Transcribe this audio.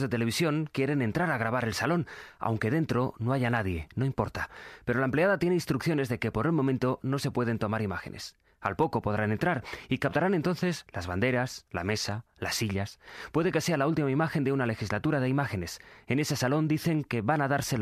de televisión quieren entrar a grabar el salón, aunque dentro no haya nadie, no importa. Pero la empleada tiene instrucciones de que por el momento no se pueden tomar imágenes. Al poco podrán entrar y captarán entonces las banderas, la mesa, las sillas. Puede que sea la última imagen de una legislatura de imágenes. En ese salón dicen que van a darse